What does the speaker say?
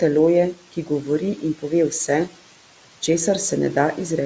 telo je, ki govori in pove vse, česar se ne da